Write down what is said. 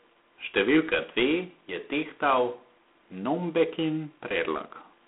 Številka dve je tehtal Nombekin predlog.